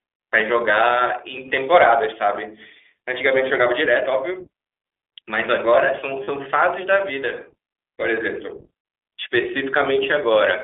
pra jogar em temporadas, sabe? Antigamente eu jogava direto, óbvio. Mas agora são, são fases da vida. Por exemplo, especificamente agora,